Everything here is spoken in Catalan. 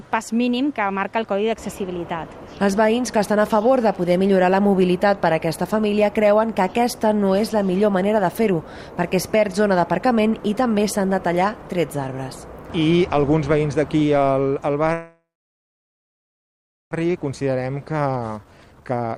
pas mínim que marca el Codi d'Accessibilitat. Els veïns que estan a favor de poder millorar la mobilitat per a aquesta família creuen que aquesta no és la millor manera de fer-ho, perquè es perd zona d'aparcament i també s'han de tallar 13 arbres. I alguns veïns d'aquí al, al barri considerem que, que,